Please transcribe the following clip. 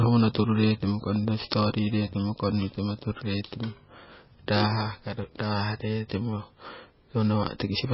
howono tururetimo stori retimo kong nitimo rah retimo nawa' tiki